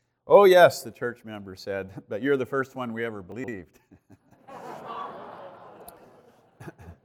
Oh, yes, the church member said, but you're the first one we ever believed.